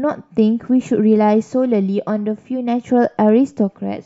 not think we should rely solely on the few natural aristocrats